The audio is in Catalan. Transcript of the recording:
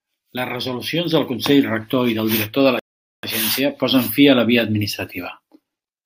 Les resolucions del consell rector i del director de l'agència posen fi la via administrativa.